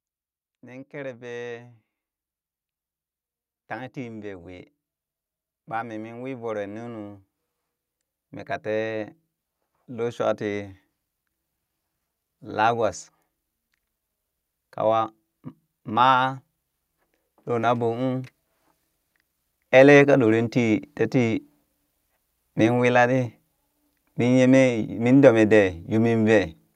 nin kere vee tanghe tiin vee wee ɓami min wi voro ninu mika tee looshuwa tii lagos kawa maa loo na ɓoo kung, ele ye ka ɗoren ti tatii min wi laɗi min yemee mim dumedee yuumin vee,